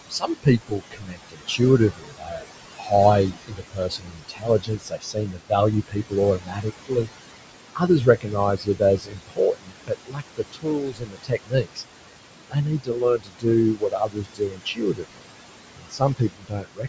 Some people connect intuitively. They have high interpersonal intelligence. They seem to value people automatically. Others recognise it as important but lack the tools and the techniques. They need to learn to do what others do intuitively. And some people don't